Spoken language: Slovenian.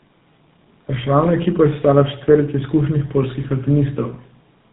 Reševalno ekipo je sestavljala četverica izkušenih poljskih alpinistov.